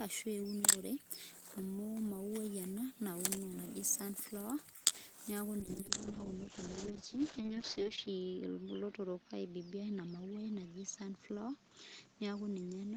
ashu eunore, amu emauai ena nauno naji sunflower, neeku ninye ena nauno tenewueji. Enyor si oshi ilotorok aibibia ina mauai naji sunflower, neeku ninye ena.